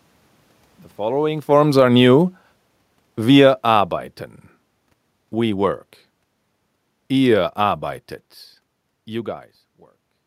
The following forms are new. Wir arbeiten. We work. Ihr arbeitet. You guys work.